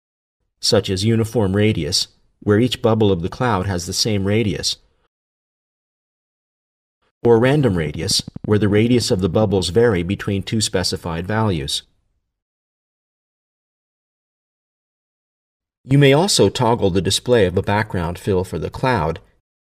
such as uniform radius, where each bubble of the cloud has the same radius, or random radius, where the radius of the bubbles vary between two specified values. You may also toggle the display of a background fill for the cloud,